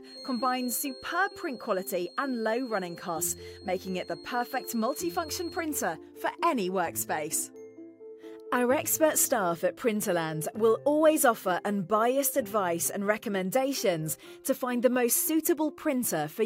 combines superb print quality and low running costs, making it the perfect multifunction printer for any workspace. Our expert staff at Printerland will always offer unbiased advice and recommendations to find the most suitable printer for